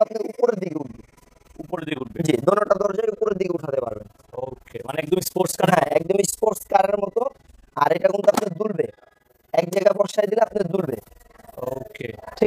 আপনি উপরের দিকে উঠবে উপরের দিকে উঠবে উপরের দিকে উঠাতে পারবেন একদম স্পোর্টস কার মতো আর এটা কিন্তু আপনি দুলবে এক জায়গায় বসায় দিলে আপনি দুলবে ওকে ঠিক